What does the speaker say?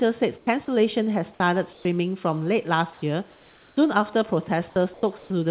said cancellation had started streaming from late last year soon after protesters took to the